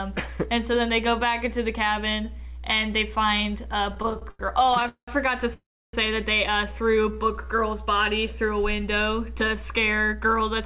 them. and so then they go back into the cabin and they find uh, Book Girl. Oh, I forgot to say that they uh, threw Book Girl's body through a window to scare Girl that's